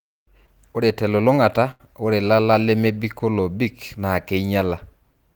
Ore telulungata ore lala lemebik wolobik naa keinyala.